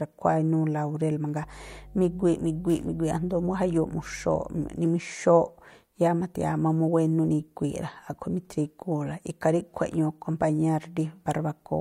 mathra̱khuáá inúú laurél mangaa. Mi̱gui̱i̱ꞌ, mi̱gui̱i̱ꞌ, mi̱gui̱i̱ꞌ a̱jndo̱o nguá jayuuꞌ mu̱xooꞌ ma̱ꞌni mixooꞌ, yáá ma̱thia̱a má mú wénú nigui̱i̱ꞌ rá, a̱ꞌkhui̱ mi̱thrígúu̱la, ikhaa ríꞌkhui̱ eꞌñuu akompañár rí barbakóá,